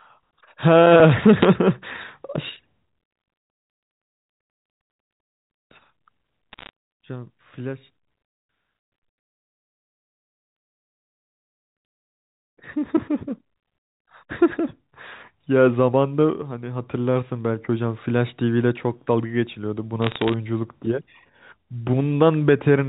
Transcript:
Ha. Aş- Hocam flash Ya zamanda hani hatırlarsın belki hocam Flash TV ile çok dalga geçiliyordu bu nasıl oyunculuk diye. Bundan beterini